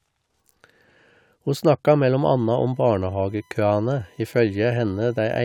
Ho snakka mellom anna om barnehagekøane , i følgje henne dei